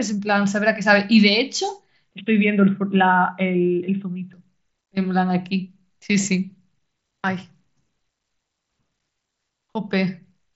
En plan, saber a qué sabe. Y de hecho, estoy viendo el, fu- la- el, el zumito. En plan, aquí. Sí, sí. Ay, jope.